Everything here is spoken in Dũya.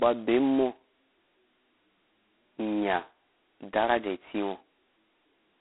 ba bemu ngɔ anang ngɔ ku be tsĩ nga ngɔ ba nyanga amɛna ngɔ ke ba bemu ngɔ kya da daraja itsi ngo